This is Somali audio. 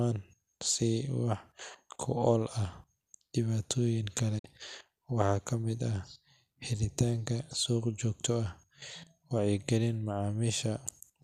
si wax ku ool ah. Dhibaatooyinka kale waxaa ka mid ah helitaanka suuq joogto ah, wacyiga macaamiisha,